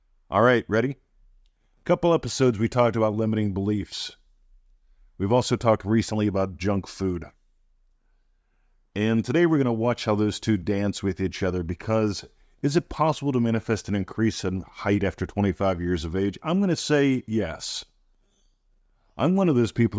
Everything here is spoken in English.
All right, ready? A couple episodes we talked about limiting beliefs. We've also talked recently about junk food. And today we're going to watch how those two dance with each other because is it possible to manifest an increase in height after 25 years of age? I'm going to say yes. I'm one of those people